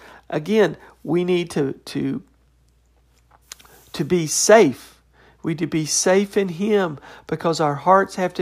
Again, we need to to to be safe we to be safe in Him because our hearts have to